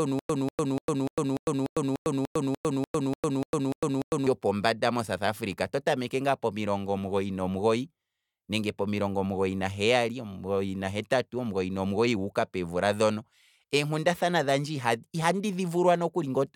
lyopombanda mosouth africa, to tameke ngaa pomilongo omugoyi nomugoyi nenge pomilongo omugoyi na heyali, omugoyi nahetatu, omugoyi nomugoyi wuuka peevula dhono iha- ihandi dhi vulwa nokuli ngoto